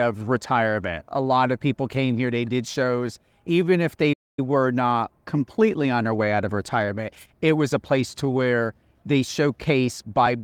of retirement. A lot of people came here, they did shows, even if they were not completely on their way out of retirement. It was a place to where they showcase by